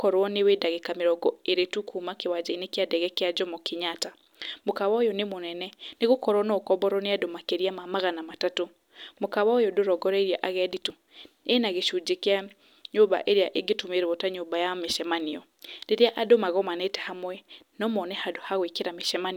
gũkorwo wĩ ndagĩka mĩrongó ĩrĩ tu kuma kĩwanja-inĩ kíĩ ndege kĩa Jomo Kenyatta, mũkawa ũyũ nĩ mũnene nĩ gũkorwo no ũkomborwo nĩ and makĩria ma magana matatũ. mũkawa ũyũ ndũrongoreirie agendi tu, wĩna gĩcunjĩ kĩa nyũmba ĩrĩa ĩngĩtũmĩrwo ta nyũmba ya mĩcemanio, rĩrĩa andũ magomanĩte hamwe no mone handũ ha gũĩkĩra mĩcemanio